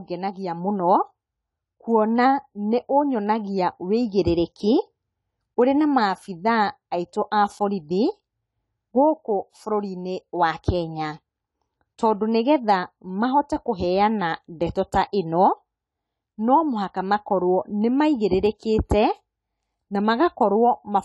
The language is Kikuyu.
nĩũngenagia mũno kuona nĩũyonagia ũigĩrĩrĩki ũrĩ na maabithaa aitũ a borithi gũkũ bũrũri-inĩ wa Kenya. Tondũ nĩgetha mahote kũheana ndeto ta ĩno no mũhaka makorwo nĩmaigĩrĩrĩkĩte na magakorwo